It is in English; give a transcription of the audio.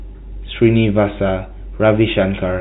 Srinivasa Ravi Shankar